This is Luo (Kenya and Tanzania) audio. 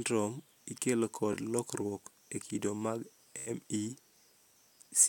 syndrome ikelo kod lokruok e kido mag MECP2.